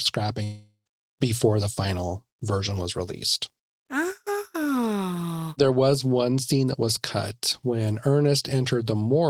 scrapping before the final version was released. Oh. There was one scene that was cut when Ernest entered the morgue